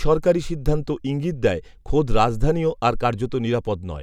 সরকারি সিদ্ধান্ত ঈঙ্গিত দেয়, খোদ রাজধানীও আর কার্যত নিরাপদ নয়